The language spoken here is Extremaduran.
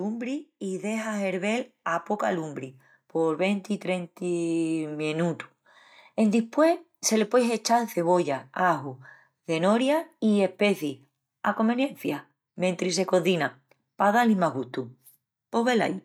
lumbri i dexa hervel a poca lumbri por 20-30 menutus. Endispués se le puei echal cebolla, aju, cenorias i especiis a comeniencia mentris se cozinan pa da-lis más gustu. Pos velaí!